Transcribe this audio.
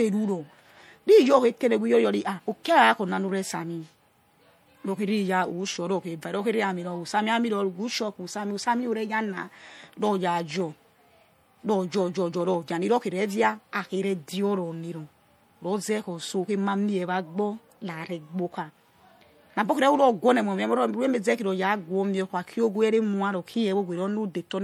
or ru ror ri iya or khe kerewe ri ror your ha̱ uki era khi ona nu re sami ri ru khe yhe iya who sure ri or khe vare re ror khe ya̱ ami ro̱ or sami or your who sure who sami whosami rure ya̱ na̱ ri o̱ ya your ro your yor your ri ro̱ via ni ro khe revia ha khe re edior ro ni roh roze khi emi ha̱ mie vha agbor rare gbokha na biokhere ri ror que or ni̱ emor mi eh meh or ri mor who̱ re̱ me̱ zeh khi khi or ya̱ ghumeh or kha khi owe eremua or khie owe ona detor